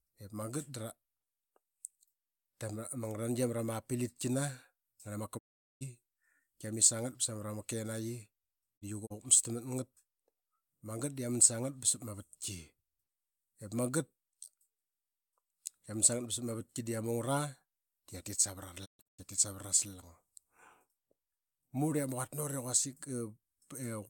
Diip magat da ma ngarlnangi qia tra ma apilitkina ngana ma da qia mis sa ngat sa mra kinaqi. Qia quqmastam mat ngat diip magat da qiadan sa ngat sap ma avatki. Qiaman sa ngat sar ma vatki da qarlingat aa diip magatda qia tit savra ra lat prama slang. Murl i ama quatanut i ama